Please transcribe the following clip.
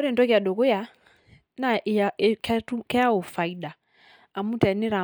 ore ntoki edukuya naa keiyau faida amu tiniramaat